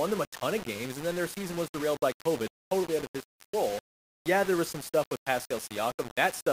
won them a ton of games, and then their season was derailed by COVID, totally out of his control. Yeah, there was some stuff with Pascal Siakam. That stuff